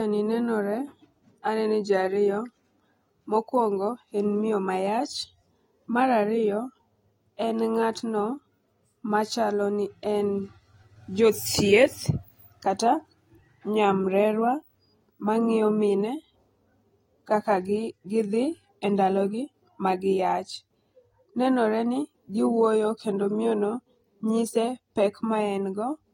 ni nenore anene jii ariyo mokwongo en miyo mayach, mar ariyo en ng'atno machalo ni en jothieth kata nyamrerwa mang'iyo mine kaka gi gidhi e ndalo gi magi yach . Nenore ni giwuoyo kendo miyo no nyise pek ma en go